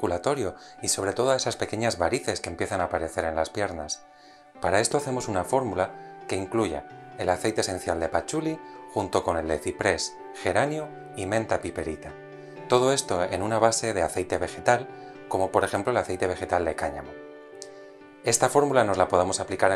circulatorio y sobre todo a esas pequeñas varices que empiezan a aparecer en las piernas. Para esto hacemos una fórmula que incluya el aceite esencial de pachuli junto con el de ciprés, geranio y menta piperita. Todo esto en una base de aceite vegetal, como por ejemplo el aceite vegetal de cáñamo. Esta fórmula nos la podemos aplicar en